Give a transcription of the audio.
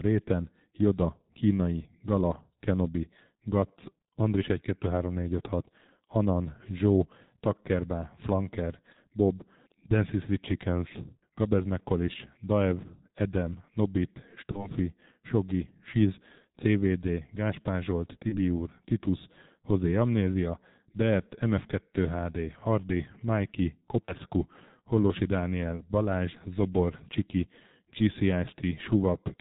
Réten, Joda, Kínai, Gala, Kenobi, Gac, Andris 123456, Hanan, Zsó, Takkerbá, Flanker, Bob, Dances with Chickens, Gabez is, Daev, Edem, Nobit, Stonfi, Sogi, Siz, CVD, Gáspár Tibiúr, Titus, Hozé Amnézia, Bert, MF2 HD, Hardi, Mikey, Kopescu, Hollósi Dániel, Balázs, Zobor, Csiki, GCIST, Suvap,